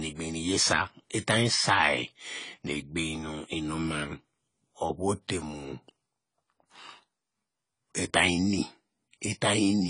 nu egbany nu yisa itkury say nu egbany nu siyeva itany say nu egbany nu inuman ovu ote mu itany ini, itany ini